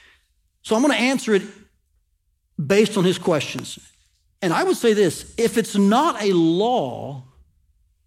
So I'm going to answer it based on his questions. And I would say this if it's not a law,